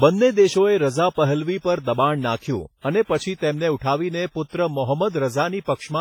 બંને દેશોએ Reza Pahlavi પર દબાણ નાખ્યું અને પછી તેમને ઉઠાવીને પુત્ર મોહમ્મદ રઝાની પક્ષમાં